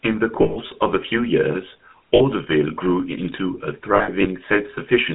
In the course of a few years, Orderville grew into a thriving, self-sufficient